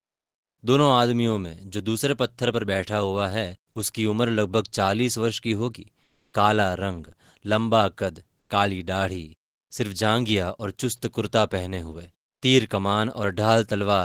दोनों आदमियों में जो दूसरे पत्थर पर बैठा हुआ है उसकी उम्र लगभग चालीस वर्ष की होगी काला रंग लंबा कद काली दाढ़ी सिर्फ जांगिया और चुस्त कुर्ता पहने हुए तीर कमान और ढाल तलवार